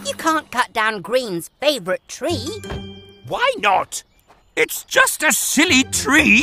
can't cut down Green's favourite tree. Why not? It's just a silly tree.